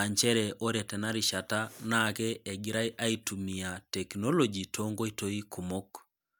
aanchere ore tenarishata na ke egirae aitumia technology too nkoitoi kumok